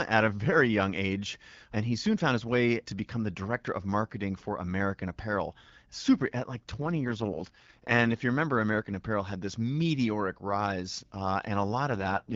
at a very young age, and he soon found his way to become the director of marketing for American Apparel. Super at like 20 years old, and if you remember, American Apparel had this meteoric rise, uh, and a lot of that